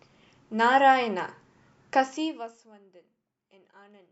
Narayana Kasiviswanathan and Anand